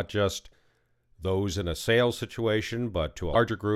just those in a sales situation, but to a larger group.